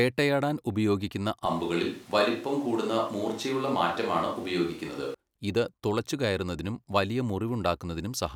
വേട്ടയാടാൻ ഉപയോഗിക്കുന്ന അമ്പുകളിൽ വലിപ്പം കൂടുന്ന മൂർച്ചയുള്ള മാറ്റമാണ് ഉപയോഗിക്കുന്നത്, ഇത് തുളച്ചുകയറുന്നതിനും വലിയ മുറിവുണ്ടാക്കുന്നതിനും